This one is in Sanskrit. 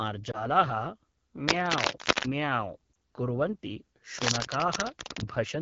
मार्जालाः म्याव् म्याव् कुर्वन्ति शुनकाः भषन्ति